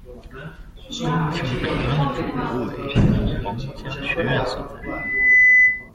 中庭北端的主楼为皇家学院所在。